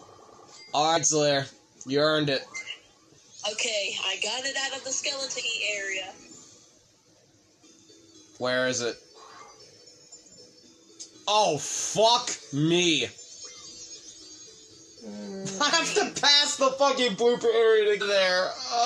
Alright, Slayer. You earned it. Okay, I got it out of the skeleton key area. Where is it? Oh, fuck me. Mm, I have to pass the fucking blooper area to of there.